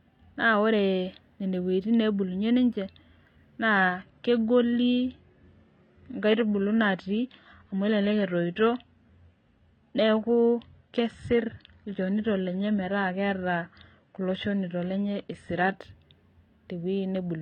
na ore nena weujitin nabulunyie ninche na kegoli inkaitubulu nati amu elelek etoito, niaku kesir ilchonito lenye meeta keeta kulo shonito lenye isirat teweuji nebulunyie,